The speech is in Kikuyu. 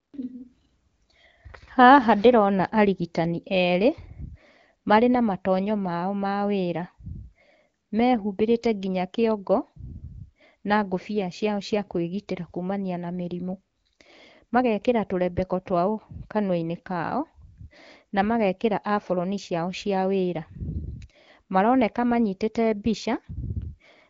Haha ndĩrona arigitani erĩ, marĩ na matonyo mao mawĩra, mehubĩrĩte nginya kĩongo, na ngũbia ciao cia kwĩgitĩra kumania na mũrimũ, magekĩra tũrebeko twao kanua-inĩ kao, na magekĩra aburoni ciao cia wĩra, maroneka manyitĩte mbica,